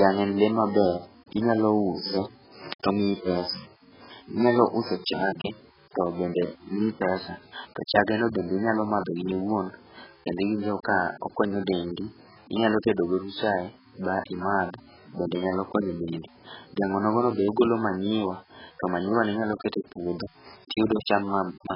Dhiang' en lee maber, inyalouse to omiyi pesa, inyalouso chage to bende miyi pesa, to chageno bende inyalomadho in iwuon kendo iwinjo ka okonyo dendi, inyalotedo godo chae ba imadh, bende nyalo konyo dendi, dhiang' onogono be ogolo manure, to manureno inyaloketo e puodho to iyudo cham